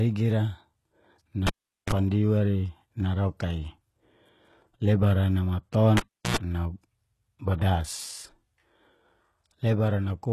parigi ra nasow fandiwa ri naroka i lebar a maton nabadas. Lebar ra nakuk